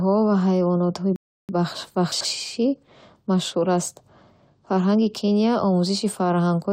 ва ҳайвоноти ваҳш...ваҳшӣ машҳур аст. Фарҳанги Кения омезиши фарҳангҳои